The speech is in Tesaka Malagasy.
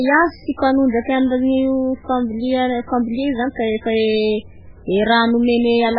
iaho sy mpanondraka an'io fambolia fambolia io zany fa efa e, e raha nomeny